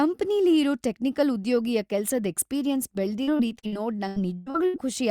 ಕಂಪನಿಲಿ ಇರೋ ಟೆಕ್ನಿಕಲ್'ಉದ್ಯೋಗಿಯ ಕೆಲ್ಸದ್ ಎಕ್ಸ್ಪೀರಿಯೆನ್ಸ್ ಬೆಳ್ದಿರೋ ರೀತಿ ನೋಡ್ ನಂಗ್ ನಿಜವಾಗ್ಲೂ ಖುಷಿ